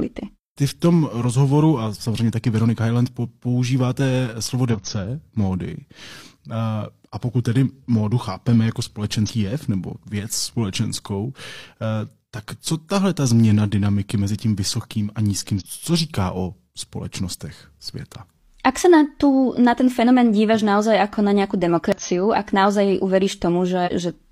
elity. Ty v tom rozhovoru, a samozřejmě taky Veronika Highland, používáte slovo demokratizace módy. E, a pokud tedy módu chápeme jako společenský jev nebo věc společenskou, e, tak co tahle ta změna dynamiky mezi tím vysokým a nízkým Co říká o společnostech světa? Ak sa na, tú, na ten fenomén dívaš naozaj ako na nejakú demokratizáciu, ak naozaj uveríš tomu, že, že,